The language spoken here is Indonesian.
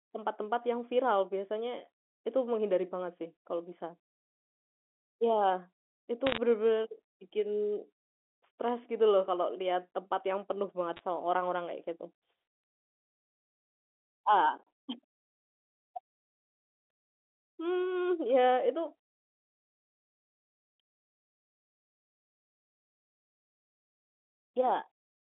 tempat-tempat yang viral. Biasanya itu menghindari banget sih kalau bisa. Ya, itu bener-bener bikin stres gitu loh kalau lihat tempat yang penuh banget sama orang-orang kayak gitu. Ah, hmm, ya itu ya